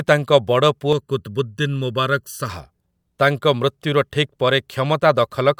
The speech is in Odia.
ତାଙ୍କ ବଡ଼ ପୁଅ କୁତ୍‌ବୁଦ୍ଦିନ୍‌ ମୁବାରକ୍ ଶାହ୍ ତାଙ୍କ ମୃତ୍ୟୁର ଠିକ୍ ପରେ କ୍ଷମତା ଦଖଲ